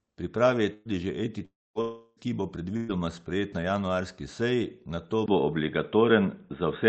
V pripravi je tudi že etični ki bo predvidoma sprejet na januarski seji, nato bo obligatoren za vse